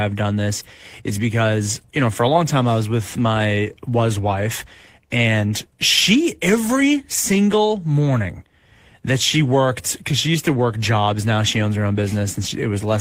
i've done this is because you know for a long time i was with my was wife and she every single morning that she worked because she used to work jobs now she owns her own business and she, it was less